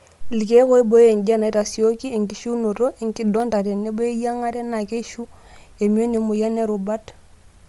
Elkeek oibooyo enjian, naitasiooki enkishiunoto enkinonda tenebo eyiangare naa keishu emion emoyian oorubat.